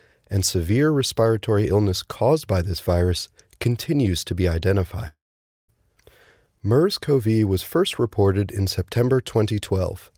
and severe respiratory illness caused by this virus continues to be identified. MERS CoV was first reported in September 2012,